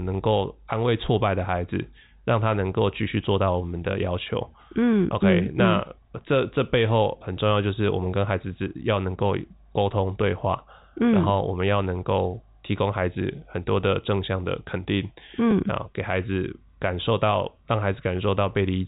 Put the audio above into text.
能够安慰挫败的孩子，让他能够继续做到我们的要求。嗯，OK，那这这背后很重要，就是我们跟孩子只要能够沟通对话，然后我们要能够提供孩子很多的正向的肯定。嗯，啊，给孩子感受到，让孩子感受到被理